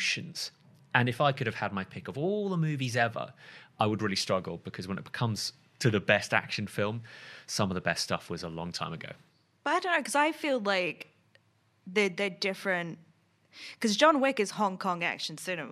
and if I could have had my pick of all the movies ever, I would really struggle because when it becomes to the best action film, some of the best stuff was a long time ago. But I don't know because I feel like they're they're different. Because John Wick is Hong Kong action cinema,